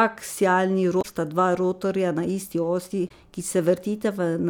Koaksialni sta dva rotorja na isti osi, ki se vrtita v